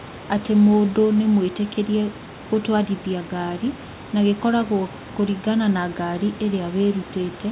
atĩ mũndũ nĩ mwĩtĩkĩrie gũtwarithia ngari na gĩkoragwo kũringana na ngari ĩrĩa wĩrutĩte,